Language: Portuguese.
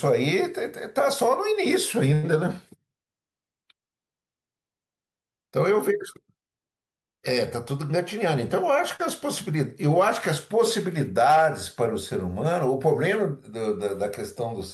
aí está só no início ainda, né? Então eu vejo É, tá tudo engatinhando. Então, eu acho que as possibilidades, eu acho que as possibilidades para o ser humano, o problema do- da, da questão do